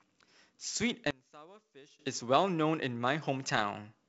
sweet and sour fish is well known in my hometown